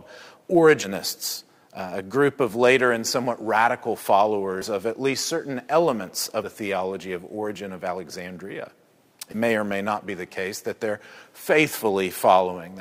Origenists uh, a group of later and somewhat radical followers of at least certain elements of theology of Origen of Alexandria. may or may not be the case that they're faithfully following